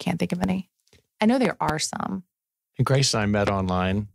can't think of any. I know there are some. And Grace and I met online.